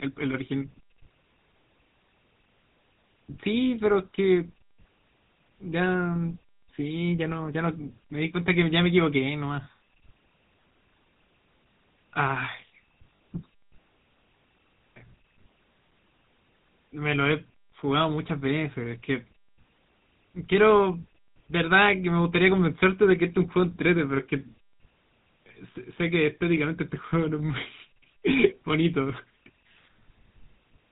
el, el original. Sí, pero es que ya. Sí, ya no, ya no. Me di cuenta que ya me equivoqué nomás. Ay, me lo he jugado muchas veces. Es que quiero. De verdad que me gustaría convencerte de que este es un juego entrete, pero es que sé sé que estéticamente este juego no es muy bonito.